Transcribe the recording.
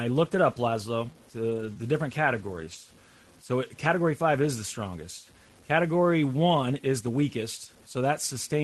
looked it up, Laszlo, to the different categories. So category five is the strongest. Category one is the weakest, so that's sustained